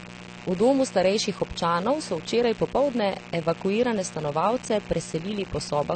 V Domu starejših občanov so včeraj popoldne evakuirane stanovalce preselili po sobah